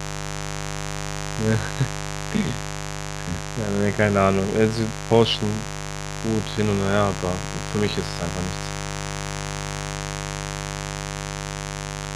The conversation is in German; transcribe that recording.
Ja. Ja, nee, keine Ahnung. Äh, Sie forschen gut hin und her, aber für mich ist es einfach nichts.